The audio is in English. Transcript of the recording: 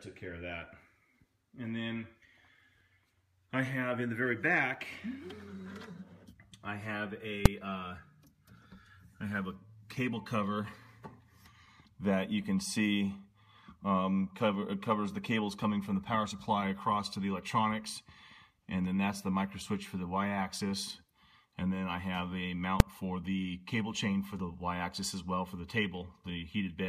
took care of that. And then I have in the very back, I have a uh, I have a cable cover that you can see um, cover, covers the cables coming from the power supply across to the electronics and then that's the micro switch for the y-axis and then I have a mount for the cable chain for the y-axis as well for the table the heated